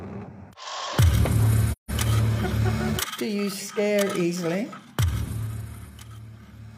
Do you scare easily?